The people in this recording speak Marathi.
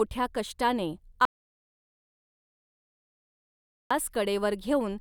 मोठया कष्टाने मुलास कडेवर घेवून